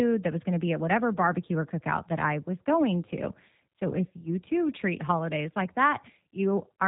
that was going to be at whatever barbecue or cookout that I was going to. So if you too treat holidays like that, you are